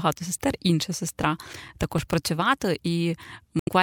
багато сестер, інша сестра також працювати. І ми буквально